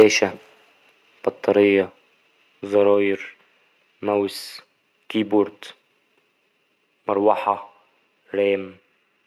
شاشة بطارية زراير ماوس كيبورد مروحة رام